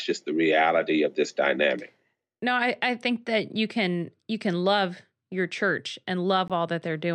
just the reality of this dynamic. No, I, I think that you can you can love your church and love all that they're